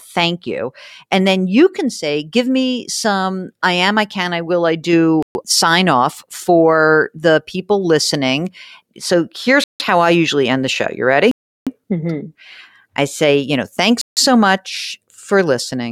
thank you. And then you can say, give me some I am, I can, I will, I do sign off for the people listening. So, here's how I usually end the show. You ready? Mm-hmm. I say, you know, thanks so much for listening.